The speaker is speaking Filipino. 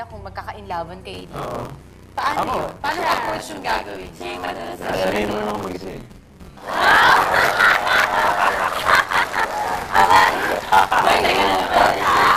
na kung magkakainlaban kayo dito. Oo. Paano Ako. yun? Paano Siya. approach yung gagawin? Siya yung madalas na, na ganun eh. naman ako mag-isa eh. Ah! Aba! May Teka na naman.